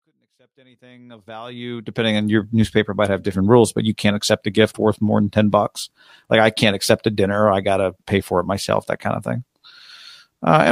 couldn't accept anything of value depending on your newspaper might have different rules, but you can't accept a gift worth more than 10 bucks. Like I can't accept a dinner, I got to pay for it myself, that kind of thing. Uh, and